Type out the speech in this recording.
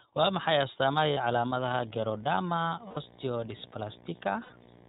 Waa maxay astaamaha iyo calaamadaha Geroderma osteodysplastica?